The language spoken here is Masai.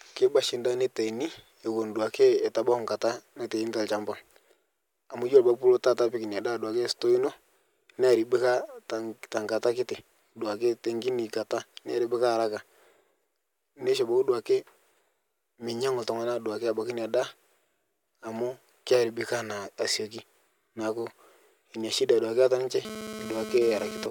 keiba shi ndaa neitaini ewon duake etu ebau nkataa naitaini talshampa amu iyolo abaki pulo taata apik inia daa duake store inoo nearibika tankata kitii duake tenkini kataa nearibika haraka neisho abaki duake minyangu ltungana abaki duake ltungani inia daah amu kearibika naa asiokii naaku inia shida duake eata ninshe duake era kitok